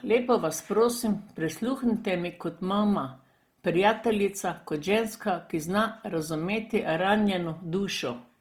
lepo vas prosim, prisluhnite mi kot mama, prijateljica, kot ženska, ki zna razumeti ranjeno dušo.